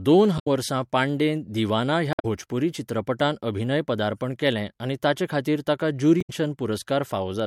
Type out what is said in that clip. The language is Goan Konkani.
दोन वर्सा पांडेन 'दीवाना' ह्या भोजपुरी चित्रपटांत अभिनय पदार्पण केलें आनी ताचे खातीर ताका जूरी मेन्शन पुरस्कार फावो